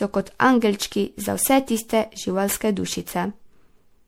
so kot angelčki za vse tiste živalske dušice.